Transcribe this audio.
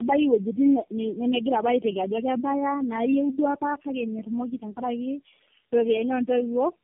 iwojiting nemegira apa aiteki ajo kebaya, nayieu duo apa kake metumoki tenkaraki iropiyiani ontoiwuo,